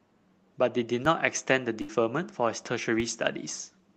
but they did not extend the deferment for his tertiary studies